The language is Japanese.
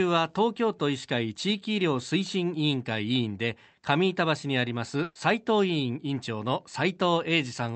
は東京都医師会地域医療推進委員会委員で上板橋にあります斉藤委員委員長の斉藤英二さん